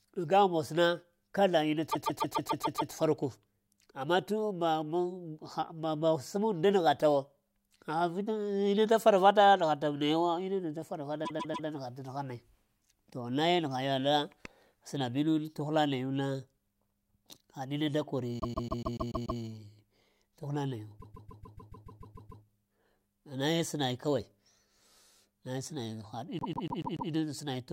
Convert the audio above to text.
bəga ghumbosna kada inna to faruku amma tuni səma und da nəghataw haha-vitun inna da faravata nəghata naya wo innun nda da faravata nan-nəgha naya to naye nəgha yaɗa sənabi ina tuh-həla nayu na ha ina da kori tuh-hula nay naye sənayi kawai nayi sənayi naye sənayi,